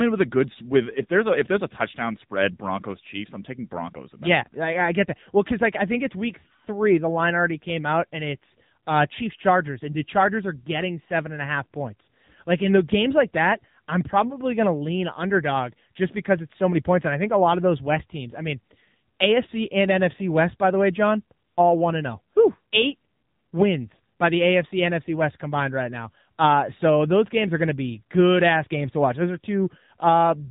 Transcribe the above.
in with a good with if there's a if there's a touch touchdown spread Broncos Chiefs. I'm taking Broncos in Yeah, I, I get that. Well, because like I think it's week three. The line already came out, and it's uh, Chiefs Chargers, and the Chargers are getting seven and a half points. Like in the games like that, I'm probably going to lean underdog just because it's so many points. And I think a lot of those West teams. I mean, AFC and NFC West, by the way, John, all one and zero. Oh. Eight wins by the AFC NFC West combined right now. Uh, so those games are going to be good ass games to watch. Those are two uh,